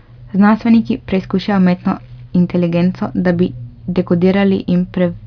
Znanstveniki preizkušajo umetno inteligenco, da bi dekodirali in